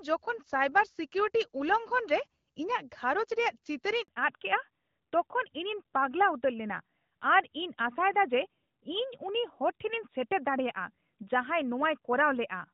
ᱡᱚᱠᱷᱚᱱ cyber security ᱩᱞᱚᱝᱜᱷᱚᱱ ᱨᱮ ᱤᱧᱟᱜ ᱜᱷᱟᱸᱨᱚᱧᱡᱽ ᱨᱮᱭᱟᱜ ᱪᱤᱛᱟᱹᱨᱤᱧ ᱟᱫ ᱠᱮᱫᱼᱟ ᱛᱚᱠᱷᱚᱱ ᱤᱧᱤᱧ ᱯᱟᱜᱞᱟ ᱩᱛᱟᱹᱨ ᱞᱮᱱᱟ ᱟᱨ ᱤᱧ ᱟᱥᱟ ᱮᱫᱟ ᱡᱮ ᱤᱧ ᱩᱱᱤ ᱦᱚᱲ ᱴᱷᱮᱱᱤᱧ ᱥᱮᱴᱮᱨ ᱫᱟᱲᱮᱭᱟᱜᱼᱟ ᱡᱟᱦᱟᱸᱭ ᱱᱚᱶᱟᱭ ᱠᱚᱨᱟᱣ ᱞᱮᱜᱼᱟ ᱾